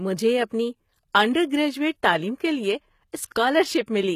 مجھے اپنی undergraduate تعلیم کے لیے اسکالرشپ ملی۔